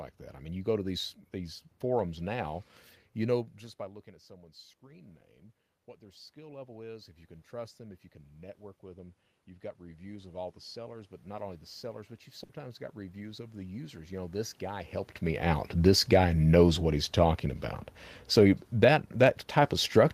like that. I mean, you go to these these forums now, you know just by looking at someone's screen name what their skill level is, if you can trust them, if you can network with them. You've got reviews of all the sellers, but not only the sellers, but you've sometimes got reviews of the users. You know, this guy helped me out. This guy knows what he's talking about. So that that type of structure